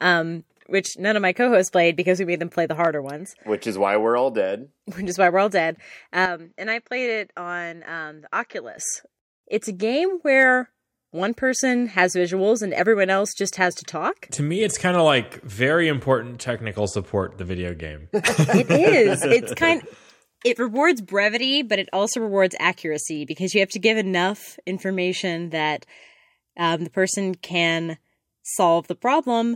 um, which none of my co-hosts played because we made them play the harder ones. Which is why we're all dead. Which is why we're all dead. Um, and I played it on um, the Oculus. It's a game where one person has visuals and everyone else just has to talk. To me, it's kind of like very important technical support. The video game. it is. It's kind. It rewards brevity, but it also rewards accuracy because you have to give enough information that um, the person can solve the problem